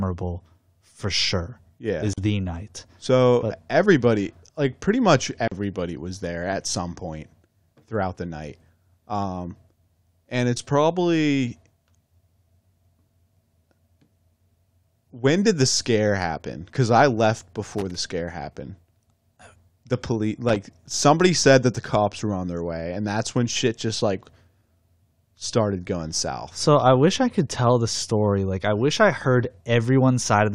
memorable for sure. yeah. Is the night. So But- everybody, like pretty much everybody, was there at some point throughout the night, um, and it's probably when did the scare happen? Because I left before the scare happened. The police, like somebody said that the cops were on their way, and that's when shit just like started going south. So I wish I could tell the story. Like I wish I heard everyone's side of